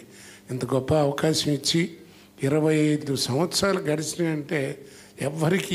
ఇంత గొప్ప అవకాశం ఇచ్చి ఇరవై ఐదు సంవత్సరాలు గడిచినాయంటే ఎవరికి